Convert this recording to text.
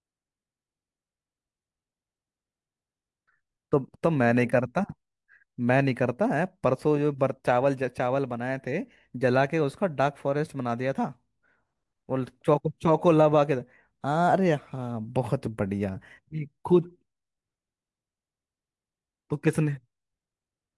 तो तो मैं नहीं करता मैं नहीं करता है परसों जो बर, चावल ज, चावल बनाए थे जला के उसका डार्क फॉरेस्ट बना दिया था और चौको चौको लगा के हाँ अरे हाँ बहुत बढ़िया ये खुद तो किसने